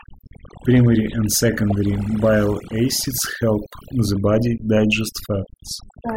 Primary and secondary bile acids help the body digest fats.